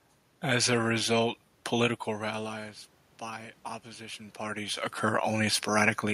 As a result, political rallies by opposition parties occur only sporadically